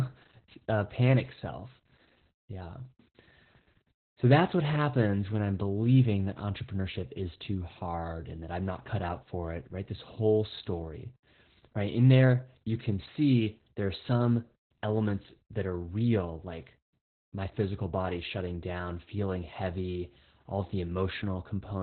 uh, panic self. Yeah. So that's what happens when I'm believing that entrepreneurship is too hard and that I'm not cut out for it, right? This whole story, right? In there, you can see there's some elements that are real, like my physical body shutting down, feeling heavy, all of the emotional components.